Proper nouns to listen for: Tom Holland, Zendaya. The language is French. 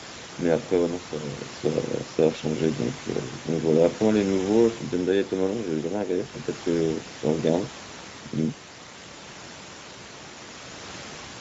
Mais après, ouais, non, ça, ça, ça a changé. Donc, euh, donc voilà. Après, moi, les nouveaux, je suis Zendaya et Tom Holland, j'ai jamais regardé. Faut Peut-être que je le regarde. Mm.